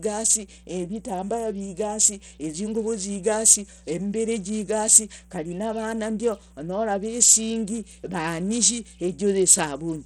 igasi. ivitambaya vigasi, izinguvu zigasi. imbire jigasi. Kari navana ndio onyora visingi vanihi ijuu yesavuni.